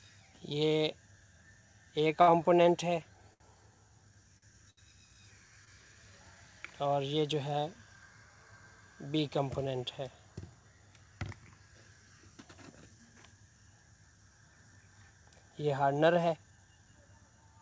ये ए कंपोनेंट है और ये जो है बी कंपोनेंट है ये हार्डनर है